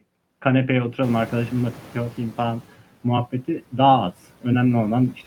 kanepeye oturalım arkadaşımla FIFA atayım falan muhabbeti daha az. Önemli olan işte